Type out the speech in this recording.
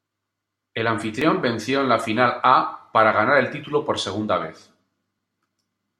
El anfitrión venció en la final a para ganar el título por segunda vez.